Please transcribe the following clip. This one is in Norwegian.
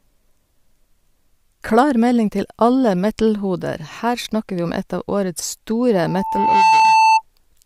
Klar melding til alle metalhoder; her snakker vi om ett av årets store metalalbum!